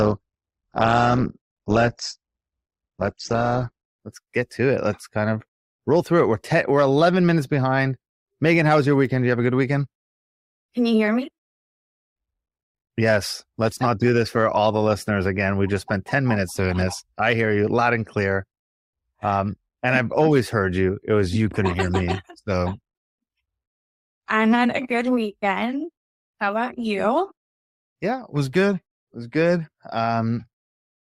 um, let's, let's, uh, let's get to it. Let's kind of roll through it. We're te- we're 11 minutes behind. Megan, how was your weekend? Do you have a good weekend? Can you hear me? Yes. Let's not do this for all the listeners again. We just spent 10 minutes doing this. I hear you loud and clear. Um, and I've always heard you. It was you couldn't hear me. So I had a good weekend. How about you? Yeah, it was good. It was good. Um,